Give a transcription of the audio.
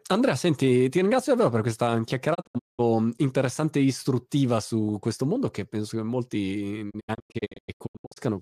Andrea, senti, ti ringrazio davvero per questa chiacchierata molto interessante e istruttiva su questo mondo che penso che molti neanche conoscano,